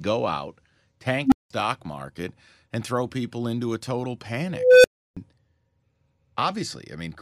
go out, tank stock market, and throw people into a total panic. obviously, I mean